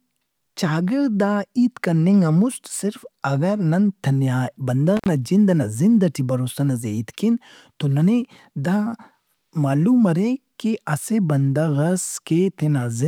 چاگڑد آ ہیت کننگ ان مُست صرف اگہ نن تنیائی بندغ نا جند ئنا زند ئٹے بھروسہ نا زیا ہیت کین توننے دا معلوم مریک کہ اسہ بندغس کے تینا